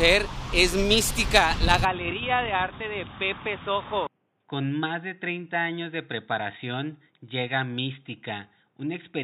es Mística, la galería de arte de Pepe Sojo. Con más de 30 años de preparación llega Mística, una